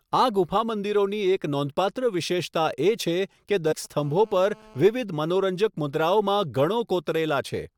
આ ગુફા મંદિરોની એક નોંધપાત્ર વિશેષતા એ છે કે દરેક સ્તંભો પર વિવિધ મનોરંજક મુદ્રાઓમાં ગણો કોતરેલા છે.